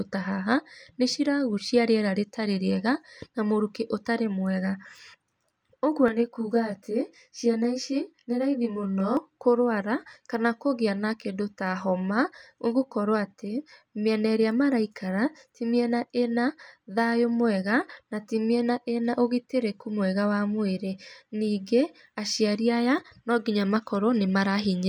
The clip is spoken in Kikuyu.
ta haha nĩ ciragucia rĩera rĩtarĩ rĩega na mũrukĩ ũtarĩ mwega. Ũguo nĩ kuga atĩ ciana ici nĩ raithi mũno kũrũara kana kũgĩa na kĩndũ ta homa nĩ gũkorwo atĩ, mĩena ĩrĩa maraikara ti mĩena ĩna thayu mwega, na ti mĩena ĩna ũgitĩrĩku mwega wa mwĩrĩ. Ningĩ aciari aya no nginya makorwo nĩ